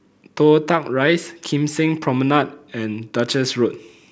Toh Tuck Rise Kim Seng Promenade and Duchess Road